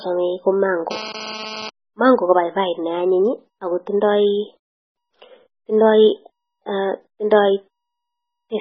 achame ko mango , paipai ne anyiny ako tindoi